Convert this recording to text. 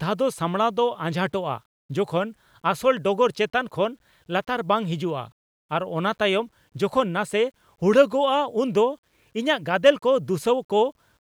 ᱫᱷᱟᱫᱚᱥ ᱥᱟᱢᱵᱲᱟᱣ ᱫᱚ ᱟᱡᱷᱟᱴᱚᱜᱼᱟ ᱡᱚᱠᱷᱚᱱ ᱟᱥᱚᱞ ᱰᱚᱜᱚᱨ ᱪᱮᱛᱟᱱ ᱠᱷᱚᱱ ᱞᱟᱛᱟᱨ ᱵᱟᱝ ᱦᱤᱡᱩᱜᱼᱟ ᱟᱨ ᱚᱱᱟ ᱛᱟᱭᱚᱢ ᱡᱚᱠᱷᱚᱱ ᱱᱟᱥᱮ ᱦᱩᱲᱟᱹᱜᱚᱜᱼᱟ ᱩᱱ ᱫᱚ ᱤᱧᱟᱹᱜ ᱜᱟᱫᱮᱞ ᱠᱚ ᱫᱩᱥᱟᱹᱣᱠᱚ